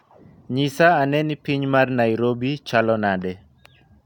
Nyisa ane ni piny mar Narobi chalo nade?